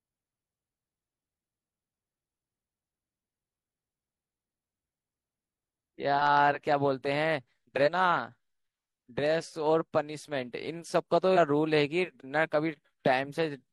यार क्या बोलते हैं ड्रेस ना ड्रेस और पनिशमेंट इन सब का तो रूल है कि ना कभी टाइम से